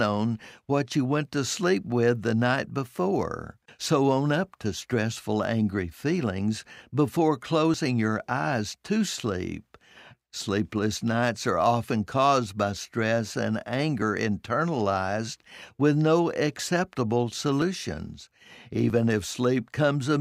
on what you went to sleep with the night before. So own up to stressful, angry feelings before closing your eyes to sleep Sleepless nights are often caused by stress and anger internalized with no acceptable solutions. Even if sleep comes